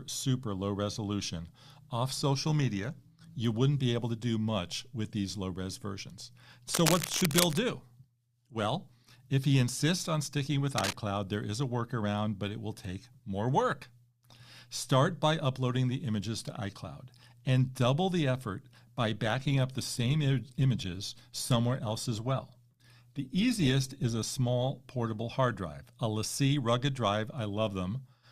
super low resolution. Off social media, you wouldn't be able to do much with these low res versions. So, what should Bill do? Well, if he insists on sticking with iCloud, there is a workaround, but it will take more work. Start by uploading the images to iCloud and double the effort by backing up the same images somewhere else as well. The easiest is a small portable hard drive, a LaCie rugged drive. I love them.